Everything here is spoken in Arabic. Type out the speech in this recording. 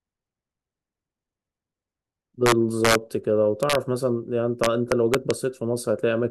بالظبط كده وتعرف مثلا يعني انت انت لو جيت بصيت في مصر هتلاقي